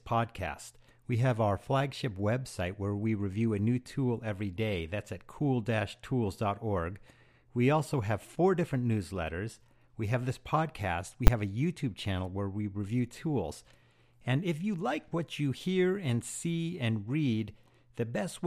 podcast. We have our flagship website where we review a new tool every day. That's at cool tools.org. We also have four different newsletters. We have this podcast. We have a YouTube channel where we review tools. And if you like what you hear and see and read, the best